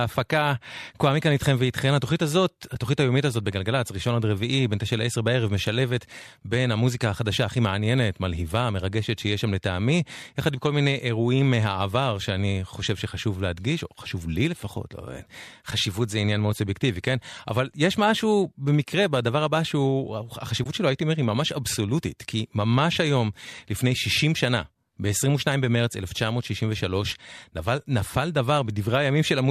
ההפקה. כואמי כאן איתכם ואיתכן. התוכנית הזאת, התוכנית היומית הזאת בגלגלצ, ראשון עד רביעי, בין תשע לעשר בערב, משלבת בין המוזיקה החדשה הכי מעניינת, מלהיבה, מרגשת שיש שם לטעמי, יחד עם כל מיני אירועים מהעבר שאני חושב שחשוב להדגיש, או חשוב לי לפחות, לא, חשיבות זה עניין מאוד סובייקטיבי, כן? אבל יש משהו במקרה, בדבר הבא שהוא, החשיבות שלו, הייתי אומר, היא ממש אבסולוטית, כי ממש היום, לפני 60 שנה, ב-22 במרץ 1963 נפל, נפל דבר בדברי הימים של